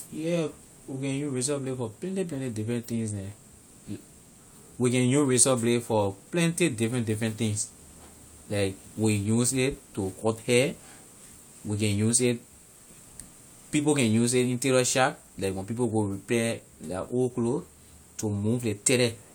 We can use razor blade for plenty plenty different things neh we can use razor blade for plenty different different things like we use it to cut hair we can use it people can use it in tailor shop like when people go repair la old clothes to move the thread